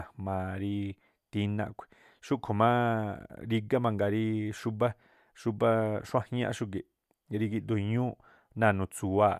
najmaa ríí tíná a̱ꞌkhui̱. Xúꞌkhu̱ mááꞌ rigá mangaa ríí xúbá, xúbá xuájñáꞌ xúgi̱ꞌ rí gíꞌdoo iñúúꞌ náa̱ nutsuwáa̱ꞌ